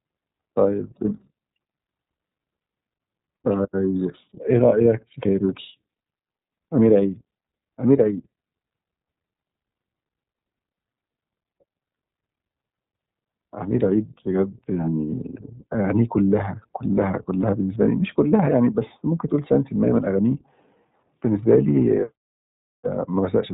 طيب طيب ايه رأيك في كايروكي امير عيد امير عيد امير عيد بجد يعني اغانيه كلها كلها كلها بالنسبة لي مش كلها يعني بس ممكن تقول 90% من اغانيه بالنسبة لي آه، ما بزهقش